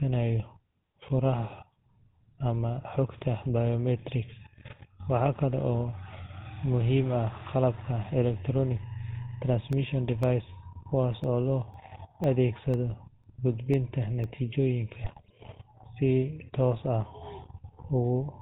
kombiyuutarada iyo softiweerka loo adeegsado